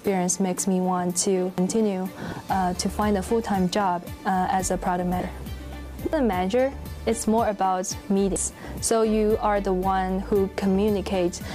experience makes me want to continue uh, to find a full-time job uh, as a product manager. Product manager it's more about meetings. So you are the one who communicates